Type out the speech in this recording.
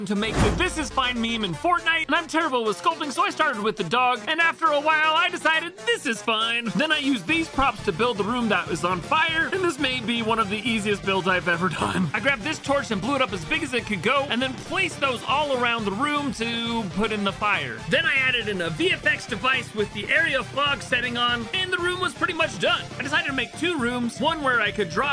to make the This Is Fine meme in Fortnite, and I'm terrible with sculpting, so I started with the dog, and after a while, I decided this is fine. Then I used these props to build the room that was on fire, and this may be one of the easiest builds I've ever done. I grabbed this torch and blew it up as big as it could go, and then placed those all around the room to put in the fire. Then I added in a VFX device with the area fog setting on, and the room was pretty much done. I decided to make two rooms, one where I could drop